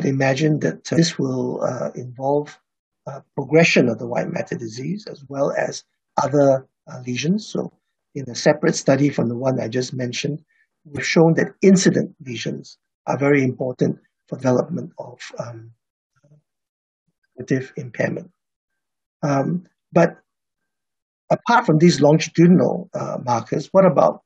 imagine that this will uh, involve uh, progression of the white matter disease as well as other uh, lesions. So, in a separate study from the one I just mentioned, we have shown that incident lesions are very important for development of um, cognitive impairment. Um, but apart from these longitudinal uh, markers, what about